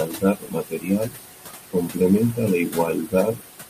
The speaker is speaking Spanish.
igualdad material complementa la igualdad